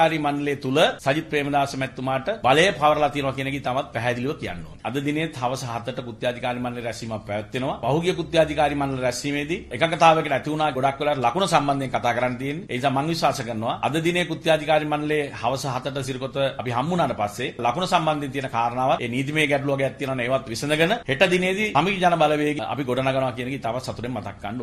මණ්ඩලය තුල සජිත් ප්‍රේමදාස මැතිතුමාට බලය පවරලා තියෙනවා කියන එක තවත් පැහැදිලිව කියන්න ඕනේ. අද දිනේ හවස 7ට කුත්‍යාධිකාරී මණ්ඩල රැස්වීමක් පැවැත්වෙනවා. පහුගිය කුත්‍යාධිකාරී මණ්ඩල රැස්වීමේදී එකඟතාවයකට ඇති වුණා ගොඩක් වෙලාවට ලකුණ සම්බන්ධයෙන් කතා කරන්න තියෙන්නේ. ඒ නිසා මම විශ්වාස කරනවා අද දිනේ කුත්‍යාධිකාරී මණ්ඩලයේ හවස 7ට සිරකොත අපි හම්බුණාට පස්සේ ලකුණ සම්බන්ධයෙන් තියෙන කාරණාවත් ඒ නීතිමය ගැටලු වගේක් තියෙනවනේ ඒවත් විසඳගෙන හෙට දිනේදී සමීජ ජන බලවේගය අපි ගොඩනගනවා කියන එක තවත් සතුටෙන් මතක් ගන්න